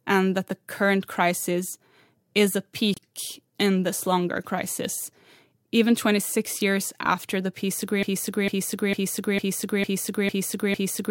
and that the current crisis is a peak in this longer crisis. Even 26 years after the peace agreement